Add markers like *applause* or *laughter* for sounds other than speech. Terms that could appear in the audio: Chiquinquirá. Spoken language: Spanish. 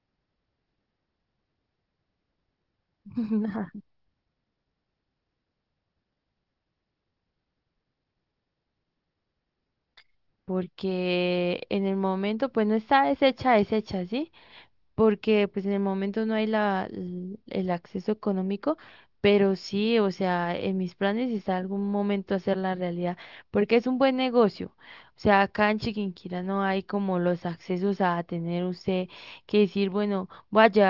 *laughs* Porque en el momento, pues no está deshecha, deshecha, ¿sí? porque pues en el momento no hay la, l- el acceso económico, pero sí, o sea, en mis planes está algún momento hacer la realidad, porque es un buen negocio. O sea, acá en Chiquinquirá no hay como los accesos a tener usted que decir, bueno, voy a llevar